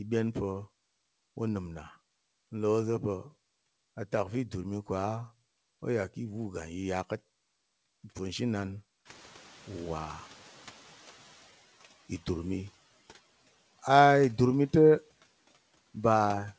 ɓyen pa̱ u nəm nna. N là ôza̱ pa̱ a tak vi idur mi ko á o yà ki iwu iga nyiya ka̱t. Uponzhinan wa idur mi á. Idur mi te ba